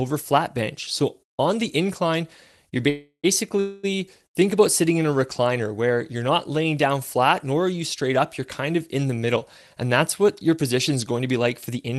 over flat bench? So, on the incline, you're basically think about sitting in a recliner where you're not laying down flat nor are you straight up, you're kind of in the middle. And that's what your position is going to be like for the